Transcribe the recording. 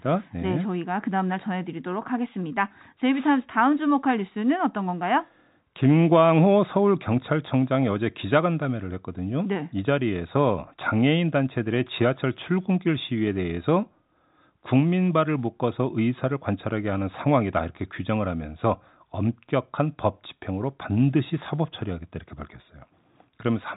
합니다. 네. 네, 저희가 그 다음날 전해드리도록 하겠습니다. 제이비타임스 다음 주목할 뉴스는 어떤 건가요? 김광호 서울경찰청장이 어제 기자간담회를 했거든요. 네. 이 자리에서 장애인 단체들의 지하철 출근길 시위에 대해서 국민발을 묶어서 의사를 관찰하게 하는 상황이다 이렇게 규정을 하면서 엄격한 법 집행으로 반드시 사법 처리하겠다 이렇게 밝혔어요. 그러면서